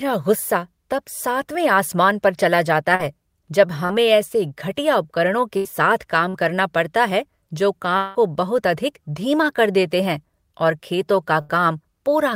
गुस्सा तब सातवें आसमान पर चला जाता है जब हमें ऐसे घटिया उपकरणों से काम करना पड़ता है जो काम को बहुत अधिक धीमा कर देते हैं और खेतों का काम पूरा